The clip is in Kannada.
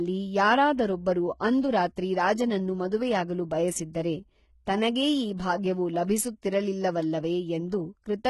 ಯಾರಾದರೊಬ್ಬರು ಅಂದು ರಾತ್ರಿ ರಾಜನನ್ನು ಮದುವೆಯಾಗಲು ಬಯಸಿದ್ದರೆ ತನಗೇ ಈ ಭಾಗ್ಯವು ಲಭಿಸುತ್ತಿರಲಿಲ್ಲವಲ್ಲವೇ ಎಂದು